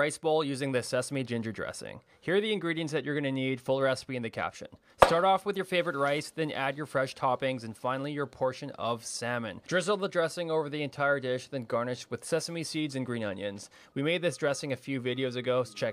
rice bowl using the sesame ginger dressing. Here are the ingredients that you're gonna need, full recipe in the caption. Start off with your favorite rice, then add your fresh toppings, and finally your portion of salmon. Drizzle the dressing over the entire dish, then garnish with sesame seeds and green onions. We made this dressing a few videos ago, so check